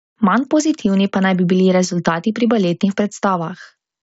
Manj pozitivni pa naj bi bili rezultati pri baletnih predstavah.